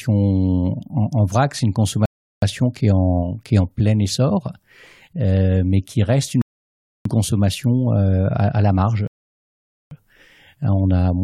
en, vrac, c'est une consommation qui est en, est en plein essor, euh, mais qui reste une consommation euh, à, la marge. On a